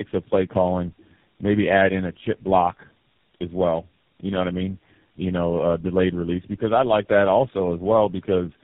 of play calling, maybe add in a chip block as well. You know what I mean? You know, uh, delayed release because I like that also as well because